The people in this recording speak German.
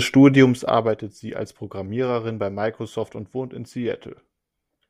Studiums arbeitet sie als Programmiererin bei Microsoft und wohnt in Seattle.